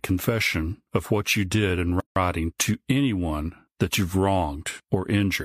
confession of what you did in writing to anyone that you've wronged or injured